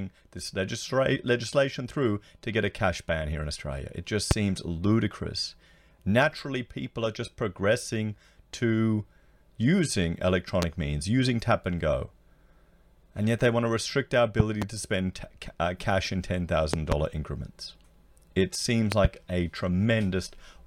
this legisla- legislation through to get a cash ban here in Australia? It just seems ludicrous. Naturally, people are just progressing to using electronic means, using tap and go. And yet they want to restrict our ability to spend t- uh, cash in $10,000 increments. It seems like a tremendous